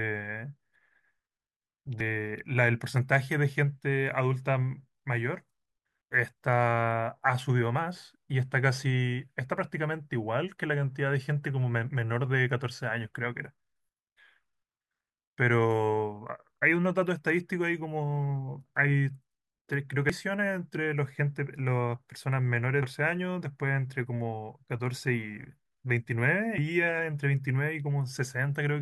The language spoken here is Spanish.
de de que la, el porcentaje de gente adulta m- mayor está, ha subido más y está casi, está prácticamente igual que la cantidad de gente como men- menor de 14 años, creo que era. Pero ah, hay unos datos estadísticos ahí como, hay tres- creo que divisiones entre los gente, las personas menores 14 años, después entre como 14 y 29 ahí a entre 29 y como 60 creo